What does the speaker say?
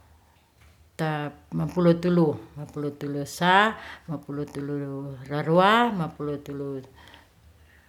mapulo tulu'u, mapulo tulu'u sa, mapulo tulu'u raroa, mapulo tulu'u